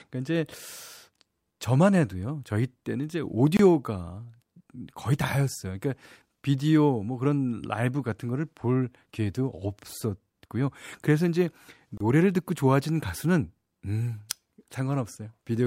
그러니까 이제 저만 해도요. 저희 때는 이제 오디오가 거의 다였어요. 그러니까 비디오 뭐 그런 라이브 같은 거를 볼 기회도 없었고요. 그래서 이제 노래를 듣고 좋아진 가수는 음, 상관없어요. 비디오가